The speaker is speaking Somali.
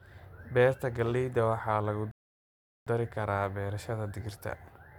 Beerta galleyda waxaa lagu dari karaa beerashada digirta.